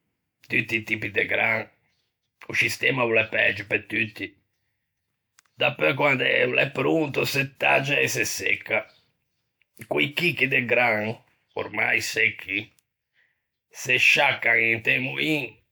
tutti i tipi de gran, o scistema o l'é pægio pe tutti, dapeu quande o l'é pronto se taggia e se secca; co-i chicchi de gran, ormai secchi, se sciaccan inte un moin,